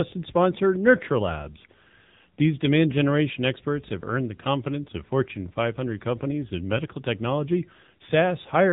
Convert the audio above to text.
trusted sponsor, Nurture Labs. These demand generation experts have earned the confidence of Fortune 500 companies in medical technology, SaaS, higher